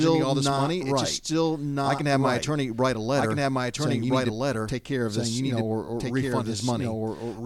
me all this money. It's just still not right. I can have my attorney write a letter saying you need to take care of this, you know, or, or